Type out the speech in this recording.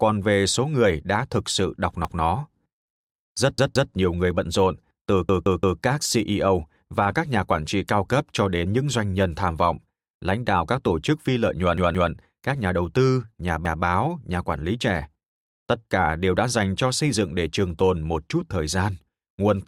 còn về số người đã thực sự đọc nó. Rất nhiều người bận rộn, từ các CEO và các nhà quản trị cao cấp cho đến những doanh nhân tham vọng, lãnh đạo các tổ chức phi lợi nhuận, các nhà đầu tư, nhà báo, nhà quản lý trẻ. Tất cả đều đã dành cho xây dựng để trường tồn một chút thời gian, nguồn